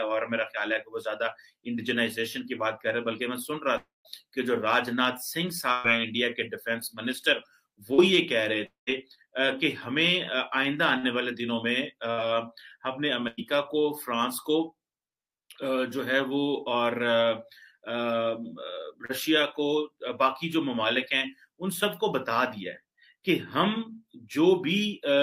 और मेरा ख्याल है कि वो ज्यादा इंडिजनाइजेशन की बात कर रहे हैं बल्कि मैं सुन रहा कि जो राजनाथ सिंह साहब हैं इंडिया के डिफेंस मिनिस्टर वो ये कह रहे थे कि हमें आइंदा आने वाले दिनों में हमने अमेरिका को फ्रांस को जो है वो और रशिया को बाकी जो ममालिक हैं उन सबको बता दिया है कि हम जो भी